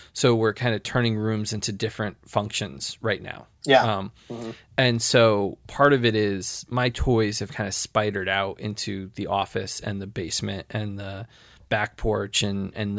So we're kind of turning rooms into different functions right now. Yeah. Um, mm-hmm. And so part of it is my toys have kind of spidered out into the office and the basement and the back porch and and the